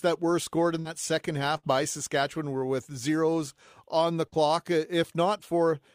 that were scored in that second half by Saskatchewan were with zeros on the clock. Uh, if not for